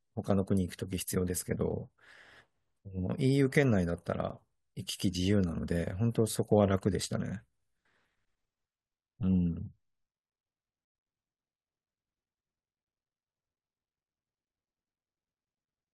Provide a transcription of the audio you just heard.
他の国行くとき必要ですけど、もう EU 圏内だったら行き来自由なので、本当そこは楽でしたね。うん。